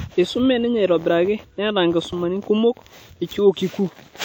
Eisume ninye aitobiraki neeta nkisumani kumok e chuo kikuu